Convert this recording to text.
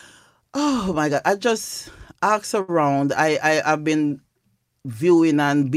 Oh my God! I just asked around. I, I I've been viewing and